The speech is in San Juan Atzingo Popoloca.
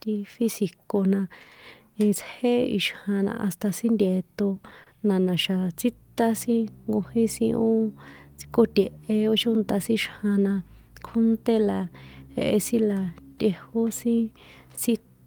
ti físico na, itsjé ixjan la hasta síntie̱ṭo na na̱xa̱ tsíṭán sin nkojín sin ó tsjíkote̱he̱ ó chónṭa sin xjan na, kjónṭé la jehe la, tꞌejó sin tsíṭán